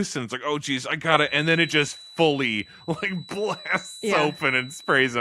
and it's like oh geez i got it, and then it just fully like blasts yeah. open and sprays